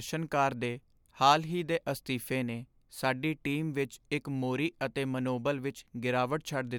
ਪ੍ਰਦਰਸ਼ਨਕਾਰ ਦੇ ਹਾਲ ਹੀ ਦੇ ਅਸਤੀਫੇ ਨੇ ਸਾਡੀ ਟੀਮ ਵਿੱਚ ਇੱਕ ਮੋਰੀ ਅਤੇ ਮਨੋਬਲ ਵਿੱਚ ਗਿਰਾਵਟ ਛੱਡ